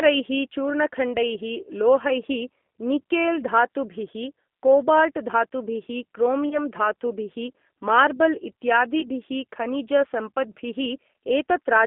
चूर्णखण्डैः, लोहैः, निकेल् धातुभिः, कोबाल्ट् धातुभिः, क्रोमियम् धातुभिः, मार्बल् इत्यादिभिः खनिजसम्पद्भिः एतत्